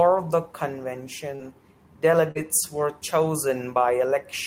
the convention, delegates were chosen by election.